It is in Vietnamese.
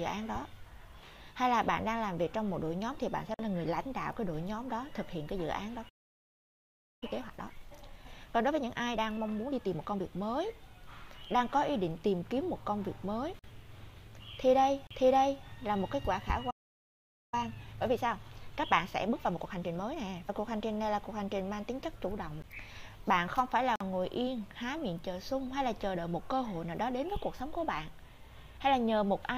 dự án đó hay là bạn đang làm việc trong một đội nhóm thì bạn sẽ là người lãnh đạo cái đội nhóm đó thực hiện cái dự án đó cái kế hoạch đó còn đối với những ai đang mong muốn đi tìm một công việc mới đang có ý định tìm kiếm một công việc mới thì đây là một kết quả khả quan bởi vì sao các bạn sẽ bước vào một cuộc hành trình mới nè và cuộc hành trình này là cuộc hành trình mang tính chất chủ động bạn không phải là ngồi yên há miệng chờ sung hay là chờ đợi một cơ hội nào đó đến với cuộc sống của bạn hay là nhờ một ai